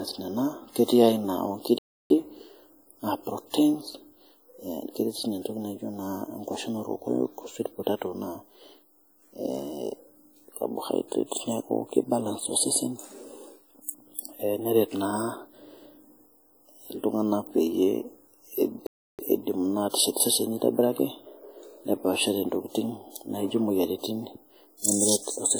ketii aina oonkiri naa proteins, ketii sii entoki naijo naa ngoshen oolkokoyo ashu sweet potato naa carbohydrate neaku keibalance osesen neret naa ltunganak peyie eidiim aateshet sesen aitobiraki nepaashare ntokitin naijo moyaritin nemeret osesen